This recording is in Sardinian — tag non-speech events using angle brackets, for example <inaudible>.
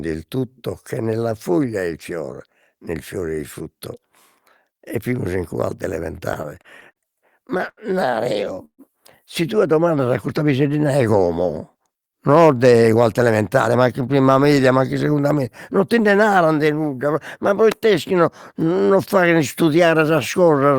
il tutto che nella foglia è il fiore nel fiore è il frutto e fimus in quarta elementare, ma nar'eo si tue domandas a custa piseddina 'e como, non de quarta elementare, mancu in primma media, mancu in segunda media, non tinde naran de nudda, ma ma proite est chi <hesitation> non faghen istudiare sas cosas